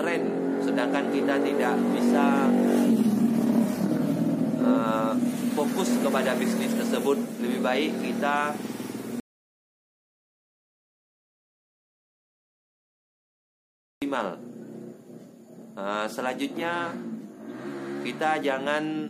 tren sedangkan kita tidak bisa uh, fokus kepada bisnis tersebut lebih baik kita maksimal. Uh, selanjutnya kita jangan